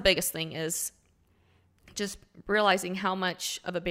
biggest thing is just realizing how much of a barrier